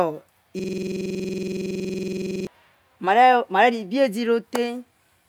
mare mare ro ibiedi ro the